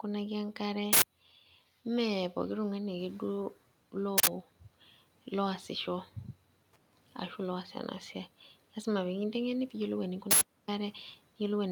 eninkunaki enkare, mee pooki tung'ani ake duo loosisho. Ashu loas enasiai. Lasima pekinteng'eni piyiolou eninkunaki enkare, niyiolou